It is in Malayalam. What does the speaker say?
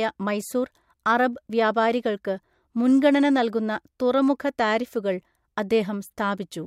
മൈസൂർ, അറബ് വ്യാപാരികൾക്ക് മുൻഗണന നൽകുന്ന തുറമുഖ താരിഫുകൾ അദ്ദേഹം സ്ഥാപിച്ചു.